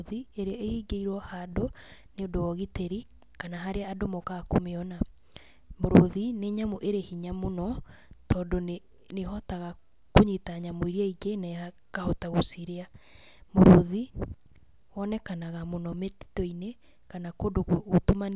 ĩrĩa ĩhingĩirwo handũ nĩ ũndu wa ũgitĩri, kana harĩa andũ mokaga kũmĩona. Mũrũthi, nĩ nyamũ ĩrĩ hinya mũno, tondũ nĩ ĩhotaga kũnyita nyamũ iria ingĩ na ĩkahota gũcirĩa. Mũrũthi, wonekanaga mũno mĩtitũ-inĩ, kana kũndũ gũtumanĩte